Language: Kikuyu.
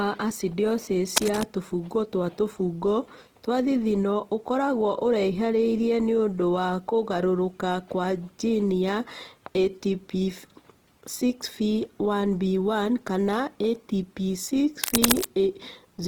acidosis ya tũbungo twa tũbungo twa thithino ũkoragwo ũreharĩirie nĩ ũndũ wa kũgarũrũka kwa jini ya ATP6V1B1 kana ATP6V0A4.